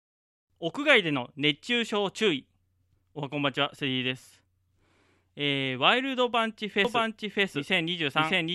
屋外での熱中症注意おはこんばんちはセリーです、えー、ワイルドバンチフェス2023、